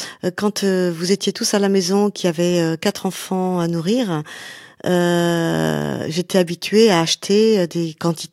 euh, quand euh, vous étiez tous à la maison, qui y avait euh, quatre enfants à nourrir, j'étais habituée à acheter des quantités